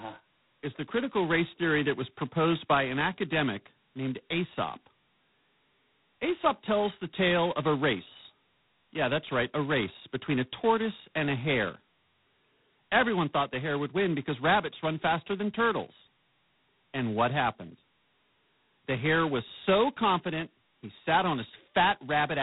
uh-huh. is the critical race theory that was proposed by an academic named Aesop. Aesop tells the tale of a race. Yeah, that's right, a race between a tortoise and a hare. Everyone thought the hare would win because rabbits run faster than turtles. And what happened? The hare was so confident, he sat on his fat rabbit